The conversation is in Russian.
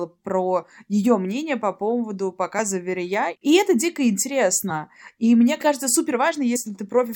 про ее мнение по поводу показа Верия, и это дико интересно. И мне кажется, супер важно, если ты профи в